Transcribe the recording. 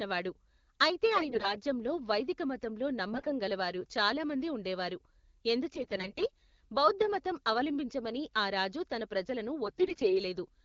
అయితే ఆయన రాజ్యంలో వైదిక మతంలో నమ్మకం గలవారు చాలామంది ఉండేవారు ఎందుచేతనంటే బౌద్ధమతం అవలంబించమని అ రాజు తన ప్రజలను ఒత్తిడిచేయలేదు